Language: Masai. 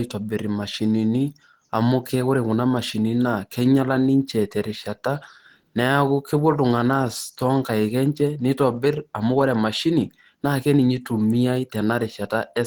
aitobiraki ate imashinini amu ke ore kuna mashinini naa kinyiala ninche terishata, neeku kepuo iltung'anak aas toonkaik enye nitobirr amu ore emashini naa ninye itumumiai tena rishata